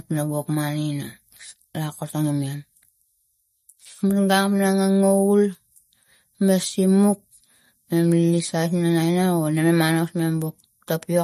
pana wok mani ina akatong imam gun ina ngangavul ma simuk ma lisat ina naina o nana manos mam buk tapiok